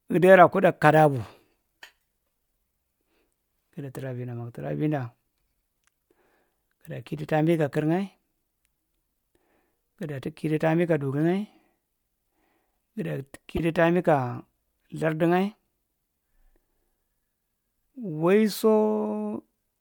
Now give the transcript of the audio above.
iddera kuda kidu tambi kakir ngyae, gida kidu tambkaduringyaa, gida kidu tambi ka larɗu ngta a waisooo